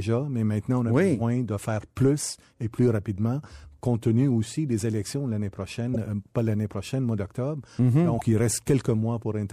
déjà, mais maintenant on a besoin de faire plus et plus rapidement compte tenu aussi des élections l'année prochaine, euh, pas l'année prochaine, mois d'octobre. Mm-hmm. Donc, il reste quelques mois pour